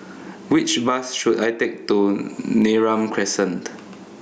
which bus should I take to Neram Crescent